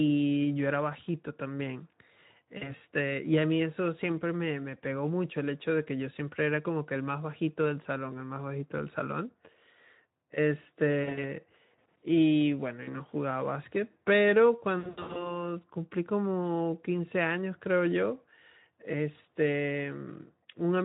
y yo era bajito también. Este, y a mí eso siempre me, me pegó mucho, el hecho de que yo siempre era como que el más bajito del salón, el más bajito del salón. Este, y bueno, no jugaba básquet, pero cuando cumplí como 15 años, creo yo, este, un